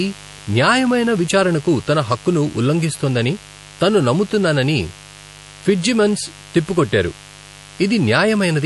న్యాయమైన విచారణకు తన హక్కును ఉల్లంఘిస్తోందని తను నమ్ముతున్నానని ఫిట్జ్సిమన్స్ తిప్పికొట్టారు, ఇది న్యాయమైనది